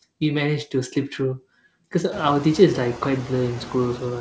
we managed to slip through because our teacher is like quite blur in school also